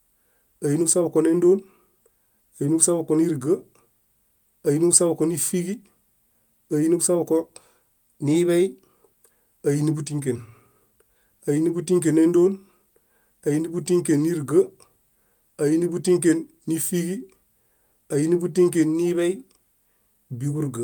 ái niġuseḃoko néndon, ái niġuseḃoko níriga, ái niġuseḃoko nífiġi, ái niġuseḃokoniḃey, áiniḃutĩken, áiniḃutĩkenendon, áiniḃutĩkeniriga, áiniḃutĩkenifiġi, áiniḃutĩken niḃey, bíġuriġa,